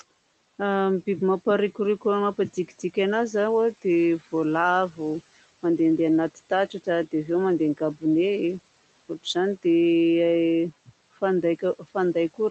A ny biby mamparikoriko mampadikidiky anahy izao a dia voalavo. Mandehandeha any anaty tatatra dia avy eo mandeha any an-gabone e dia ohatran'izany; dia fandaika- fanday koa